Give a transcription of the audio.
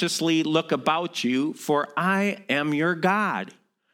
anxiously look about you, for I am your God.